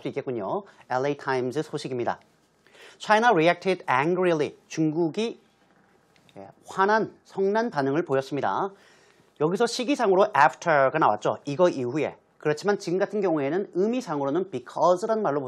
수 있겠군요. LA Times 소식입니다. China reacted angrily. 중국이 예, 화난, 성난 반응을 보였습니다. 여기서 시기상으로 after가 나왔죠. 이거 이후에. 그렇지만 지금 같은 경우에는 의미상으로는 b e c a u s e 라는 말로